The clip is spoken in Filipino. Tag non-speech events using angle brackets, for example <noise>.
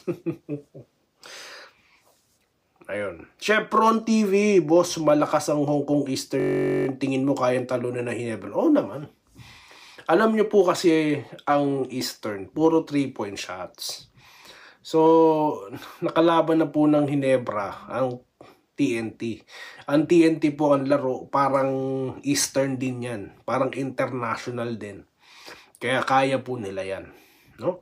<laughs> Ayun. Chevron TV, boss, malakas ang Hong Kong Eastern. Tingin mo kayang talunan na Hinebra? Oo oh, naman. Alam nyo po kasi ang Eastern, puro 3-point shots. So, nakalaban na po ng Hinebra ang TNT. Ang TNT po ang laro, parang Eastern din yan. Parang international din. Kaya kaya po nila yan. No?